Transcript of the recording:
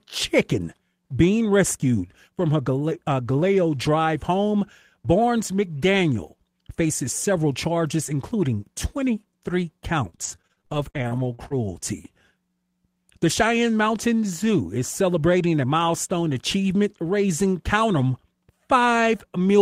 chicken being rescued from her Galeo uh, drive home, Barnes McDaniel faces several charges, including 23 counts of animal cruelty. The Cheyenne Mountain Zoo is celebrating a milestone achievement, raising count 'em $5